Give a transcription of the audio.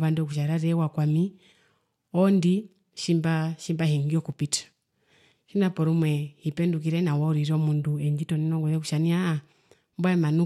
euva ndo rari euva ewa orondi tjimbahingi okupita tjina porumwe hipendukire nawa uriri omundu tje ndji tonene okutja nai aahaa mbwae manuka